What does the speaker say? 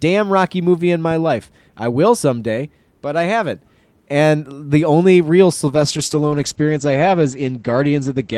damn Rocky movie in my life. I will someday, but I haven't. And the only real Sylvester Stallone experience I have is in Guardians of the